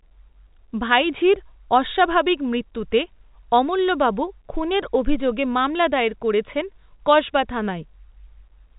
ভাইঝির অস্বাভাবিক মৃত্যুতে অমূল্যবাবু খুনের অভিযোগে মামলা দায়ের করেছেন, কসবা থানায়